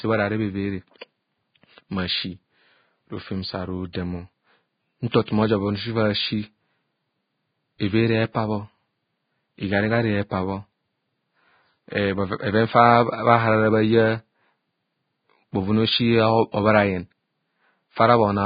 asebha royor areb evere masi rofem sa rohodam o. Nta okumo oja bhoven aosi fasi evere epabho, igari gari, epabho, bhevenevene fa bha hara bhaya bheven osi hobhareyen fara